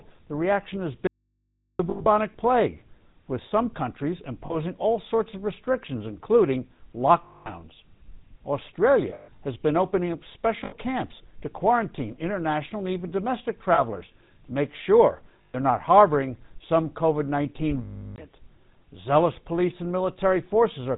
the reaction has been the bubonic plague, with some countries imposing all sorts of restrictions, including lockdowns. Australia has been opening up special camps to quarantine international and even domestic travelers to make sure not harboring some COVID 19 variant. Zealous police and military forces are